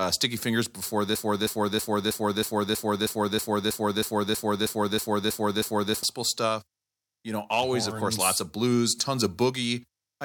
uh, Sticky Fingers before this gospel stuff. You know, always Horns. of course lots of blues, tons of boogie I